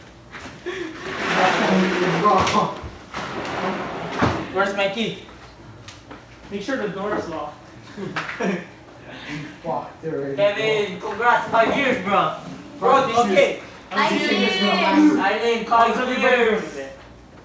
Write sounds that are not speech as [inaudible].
Bro. Where's my key? Make sure the door is locked. [laughs] Fuck, there Kevin, congrats, five years, bro. Bro, this okay. I'm teaching this bro. Eileen, five years.